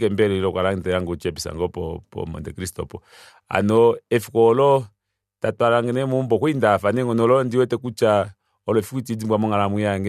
mbela ile okwalandelange ou chips po monte cristo opo hano efiku oolo tatwalange nee meumbo okwali ndahafa neenghono loo olo efiku ndiwete kutya olo efiku ita ndidimbwa monghalamwenyo yange